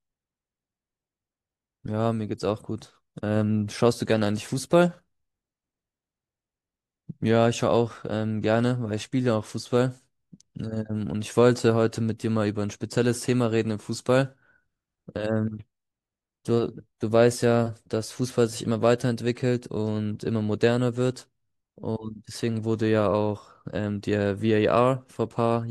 Ja, mir geht's auch gut. Ähm, schaust du gerne eigentlich Fußball? Ja, ich schaue auch ähm, gerne, weil ich spiele auch Fußball. Ähm, und ich wollte heute mit dir mal über ein spezielles Thema reden im Fußball. Ähm, du, du weißt ja, dass Fußball sich immer weiterentwickelt und immer moderner wird. Und deswegen wurde ja auch ähm, der VAR vor ein paar